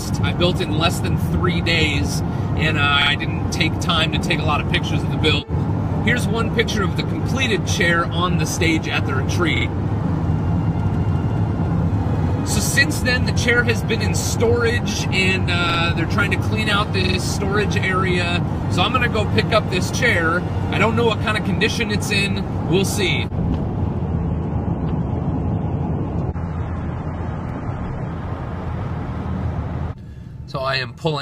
I built in less than three days and uh, I didn't take time to take a lot of pictures of the build. Here's one picture of the completed chair on the stage at the retreat. So since then, the chair has been in storage, and uh, they're trying to clean out this storage area. So I'm gonna go pick up this chair. I don't know what kind of condition it's in. We'll see. So I am pulling